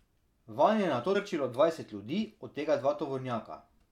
Vanj je nato trčilo dvajset ljudi, od tega dva tovornjaka.